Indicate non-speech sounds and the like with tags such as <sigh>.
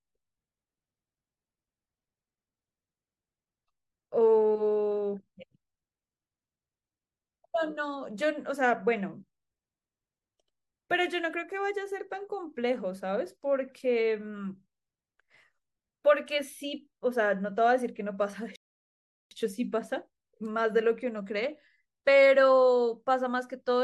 O no, no, yo, o sea, bueno, pero yo no creo que vaya a ser tan complejo, ¿sabes? Porque mm, porque sí, o sea, no te voy a decir que no pasa, <laughs> de hecho sí pasa, más de lo que uno cree, pero pasa más que todo